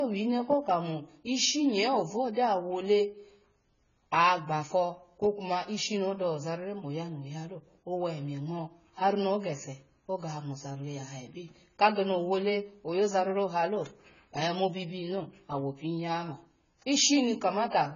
wine ko kamo ishi nye ovu gyo ya wole, agbofu ko ku ma ishi no dozarora moya noya lo wa anw ngma hari n gese ga ngwo zarora ya ha a bia, ka geni owole oyoza rora oha lo, oya mobibihi lo awopiya ishim kamata